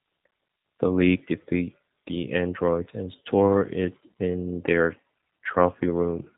The League defeat the android, and store it in their trophy room.